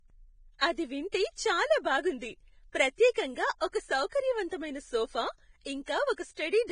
అది వింటే చాలా బాగుంది! ప్రత్యేకంగా ఒక సౌకర్యవంతమైన సోఫా, ఇంకా ఒక స్టడీ